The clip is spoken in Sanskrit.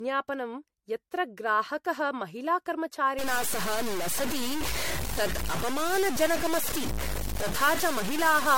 विज्ञापनं यत्र ग्राहकः महिलाकर्मचारिणा सह लसति तत् अपमानजनकम् अस्ति, तथा च महिलाः